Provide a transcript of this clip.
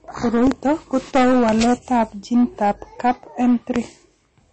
Koroi ito kotou waletab ginitab CAPN3.